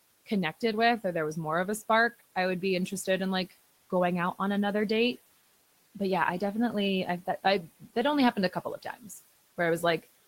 connected with or there was more of a spark, I would be interested in like going out on another date. But yeah, I definitely I've that I that only happened a couple of times where I was like